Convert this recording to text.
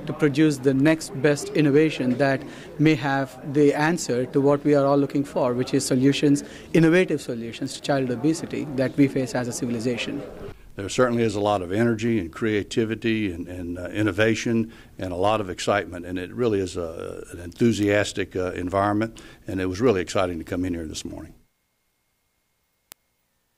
to produce the next best innovation that may have the answer to what we are all looking for, which is solutions, innovative solutions to child obesity that we face as a civilization. There certainly is a lot of energy and creativity and, and uh, innovation and a lot of excitement, and it really is a, an enthusiastic uh, environment, and it was really exciting to come in here this morning.